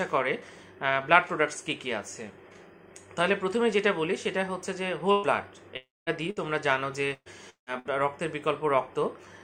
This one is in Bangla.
করে ব্লাড প্রোডাক্টস কি কি আছে তাহলে প্রথমে যেটা বলি সেটা হচ্ছে যে হোল ব্লাড দিই তোমরা জানো যে রক্তের বিকল্প রক্ত